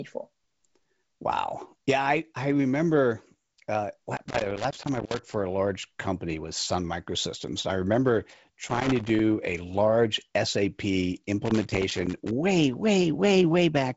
for. Wow. Yeah, I, I remember. Uh, by the way, last time I worked for a large company was Sun Microsystems. I remember trying to do a large SAP implementation way, way, way, way back